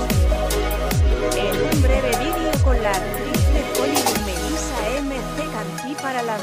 En un breve vídeo con la actriz de Hollywood Melissa M. C. Cantí para